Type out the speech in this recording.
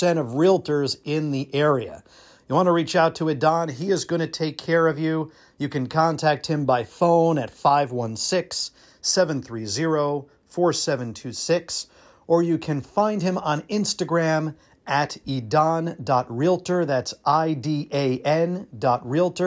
of realtors in the area. You want to reach out to Idan, he is going to take care of you. You can contact him by phone at 516 730 4726, or you can find him on Instagram at idan.realtor. That's I D A N dot realtor